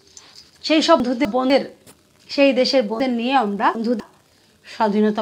সেই সব বন্ধুদের সেই দেশের বন্ধুদের নিয়ে আমরা স্বাধীনতা